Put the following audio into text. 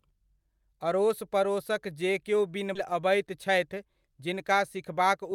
अड़ोस पड़ोसक जे केओ बिनबाक अबैत छथि, जिनका सिखबाक